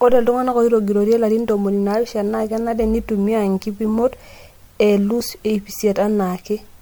Ore iltung'ana ooitogiroitie larin ntomoni naapishana naa kenare neitumia nkipimot e Ius iip isiet anaake.